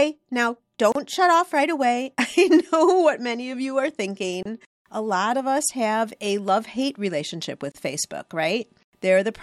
now don't shut off right away. I know what many of you are thinking. A lot of us have a love hate relationship with Facebook, right? There are the